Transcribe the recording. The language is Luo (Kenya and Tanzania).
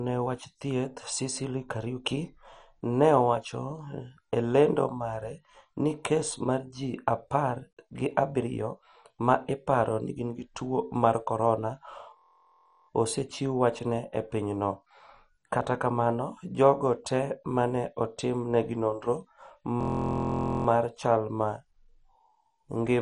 ne wach thieth, Sicily Kariuki ne owacho e lendo mare ni kes mar ji apar gi abirio ma iparo ni gin gi tuo mar corona osechiw wachne e piny no, kata kamano jogo te mane otim ne gi nonro mar chal ma ngima